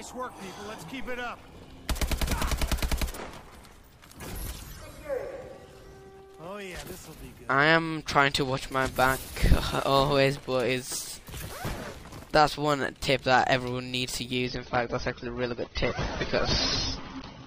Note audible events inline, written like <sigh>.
Nice work, people. Let's keep it up. Oh yeah, this will be good. I am trying to watch my back <laughs> always, but it's that's one tip that everyone needs to use. In fact, that's actually a really good tip because